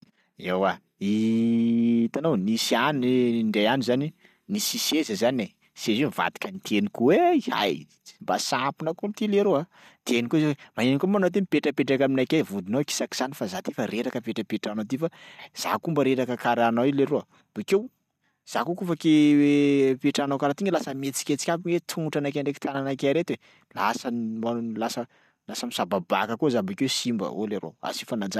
Eoa hitanao nisy ane ndray ane nisy seza zany e seza io nivadika niteny ko ey hay! Mba sampona ko ty leroa teny koa izy hoe manino koa moa anao ty mipetrapetraka aminakay vodinao akisakisano fa za ty fa reraka petrapetrahanao ty fa za ko mba reraka karaha anao io leroa, bôkeo za koa kaofa ke petrahanao karaha ty nge lasa mihetsiketsika aby nge tongotranakay ndraiky tànanakay reto e, lasa mbor- lasa lasa misababaka koa za bakeo simba, oh leroa asio fanajana